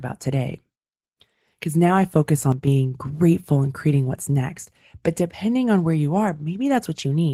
about today. Because now I focus on being grateful and creating what's next. But depending on where you are, maybe that's what you need.